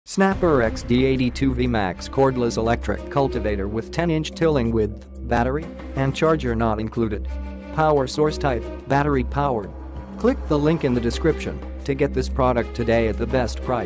Snapper XD82V Max cordless electric cultivator with 10-inch tilling width, battery, and charger not included. Power source type, battery powered. Click the link in the description to get this product today at the best price.